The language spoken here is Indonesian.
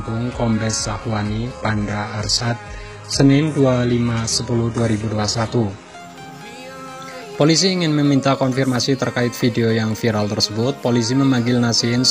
Lampung Kombes Sahwani Pandra Arsad, Senin 25.10.2021. Polisi ingin meminta konfirmasi terkait video yang viral tersebut. Polisi memanggil Nasin